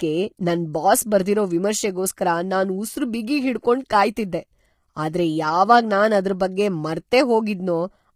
ನನ್‌ ಬಾಸ್ ಬರ್ದಿರೋ ವಿಮರ್ಶೆಗೋಸ್ಕರ ನಾನ್‌ ಉಸ್ರು ಬಿಗಿಹಿಡ್ಕೊಂಡ್‌ ಕಾಯ್ತಿದ್ದೆ. ಆದ್ರೆ ಯಾವಾಗ್‌‌ ನಾನ್‌ ಅದ್ರ್‌ ಬಗ್ಗೆ ಮರ್ತೇಹೋಗಿದ್ನೋ